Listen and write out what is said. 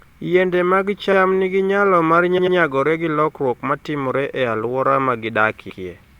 Yiende mag cham nigi nyalo mar nyagore gi lokruok ma timore e alwora ma gidakie.